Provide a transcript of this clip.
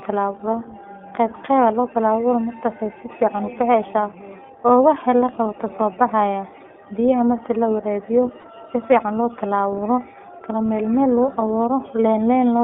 kala awuro, qeyb qeyb aa lokala awuraah markas ay sifican u bexeysaah oo wixi larawo kasobaxayan biyaha marki lawarabiyo, si fican lo kala awuro , kala mel mel lo kala awuro, len len lo